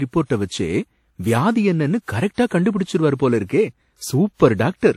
ரிப்போர்ட்ட வச்சே வியாதி என்னன்னு கரெக்ட்டா கண்டுபிடிச்சுருவாரு போல இருக்கே! Super doctor!